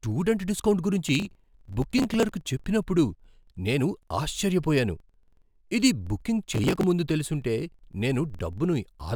student discount గురించి booking clerk చెప్పినప్పుడు నేను ఆశ్చర్యపోయాను, ఇది బుకింగ్ చేయక ముందు తెలిసుంటే నేను డబ్బును